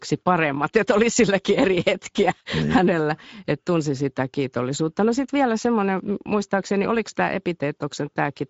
paremmat, että oli silläkin eri hetkiä niin. hänellä, että tunsi sitä kiitollisuutta. No sitten vielä semmoinen, muistaakseni, oliko tämä epiteettoksen tämäkin